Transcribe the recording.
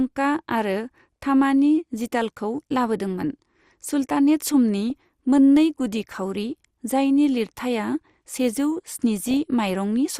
टंका आरो थामानि जितालखौ लाबोदोंमोन, सुल्तानेत समनि मोननै गुदि खाउरि, जायनि लिरथाइआ सेजौ स्निजि माइरंनि